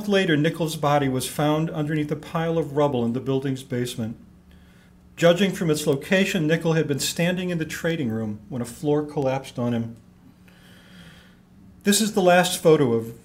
later, Nickel's body was found underneath a pile of rubble in the building's basement. Judging from its location, Nickel had been standing in the trading room when a floor collapsed on him. This is the last photo of